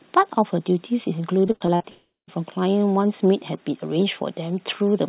part of her duties is included collecting from clients once maids had been arranged for them through them